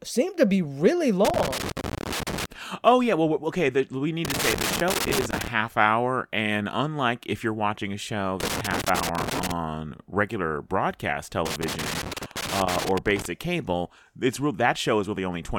seem to be really long Oh yeah, well okay, the, we need to say the show is a half hour and unlike if you're watching a show that's half hour on regular broadcast television uh, or basic cable, it's real, that show is really only